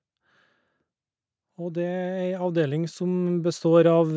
Og det er ei avdeling som består av...